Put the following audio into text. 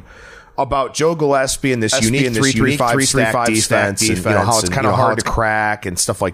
about Joe Gillespie and this unique 335 stack defense and, you know, how it's kind of hard to crack and stuff like